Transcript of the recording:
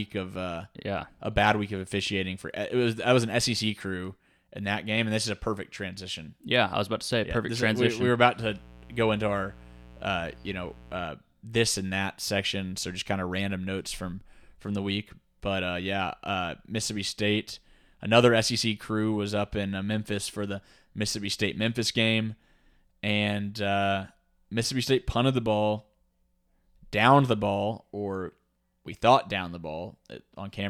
of uh yeah a bad week of officiating for it was that was an SEC crew in that game, and this is a perfect transition. Yeah, I was about to say yeah, perfect transition. Is, we, we, were about to go into our uh you know uh this and that section, so just kind of random notes from from the week. But uh, yeah, uh, Mississippi State, another SEC crew was up in uh, Memphis for the Mississippi State Memphis game, and uh, Mississippi State punted the ball, downed the ball, or we thought down the ball. It, on camera,